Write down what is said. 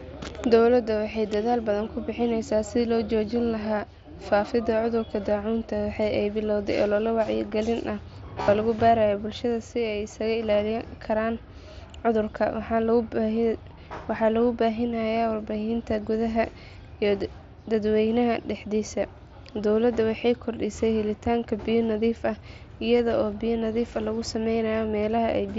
Dowladda waxay dadaal badan ku bixineysaa sidii loo joojin lahaa faafidda cudurka daacuunta. Waxa ay bilowday olole wacyigelin ah oo lagu barayo bulshada sida ay isaga ilaalin karaan cudurka, waxaana lagu baahinayaa warbaahinta gudaha iyo dadweynaha dhexdiisa. Dowladda waxay kordhisay helitaanka biyo nadiif ah iyada oo biyo nadiifin lagu sameynayo meelaha ay